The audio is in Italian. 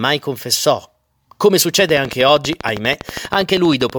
mai confessò. Come succede anche oggi, ahimè, anche lui dopo